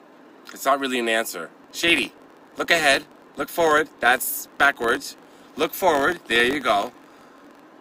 It's not really an answer. Shady, look ahead, look forward, that's backwards. Look forward, there you go.